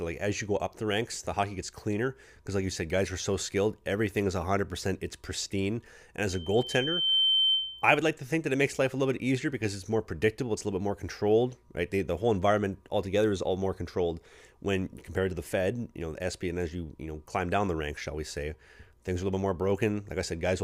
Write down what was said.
that like as you go up the ranks, the hockey gets cleaner because, like you said, guys are so skilled. Everything is hundred percent. It's pristine. And as a goaltender, I would like to think that it makes life a little bit easier because it's more predictable. It's a little bit more controlled, right? the whole environment altogether is all more controlled when compared to the Fed, you know, the SP, and as you you know climb down the ranks, shall we say, Things are a little bit more broken. Like I said, guys